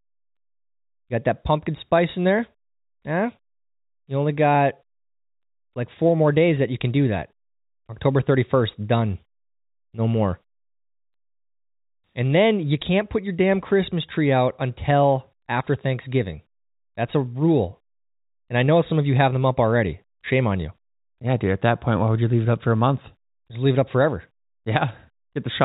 You got that pumpkin spice in there? Huh? You only got like four more days that you can do that. October 31st, done. No more. And then you can't put your damn Christmas tree out until after Thanksgiving. That's a rule. And I know some of you have them up already. Shame on you. Yeah, dude. At that point, why would you leave it up for a month? Just leave it up forever. Yeah. Get the